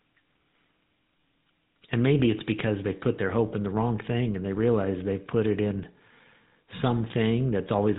And maybe it's because they've put their hope in the wrong thing and they realize they've put it in something that's always